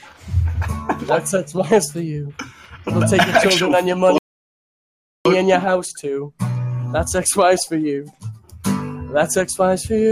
That's ex wives for you. They'll take your children and your money and your house too. That's X-wise for you. That's X-wise for